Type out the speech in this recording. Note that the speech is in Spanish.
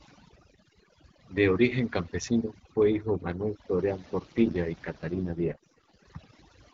De origen campesino, fue hijo de Manuel Florián Portilla y Catalina Díaz.